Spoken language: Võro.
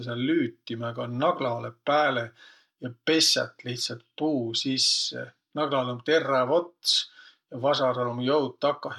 ja sa lüüt timäga naglalõ pääle ja pessät lihtsält puu sisse. Naglal um terräv ots ja vasaral um joud takah